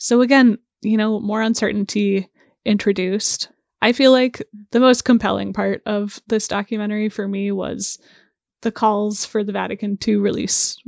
So, again, you know, more uncertainty introduced. I feel like the most compelling part of this documentary for me was the calls for the Vatican to release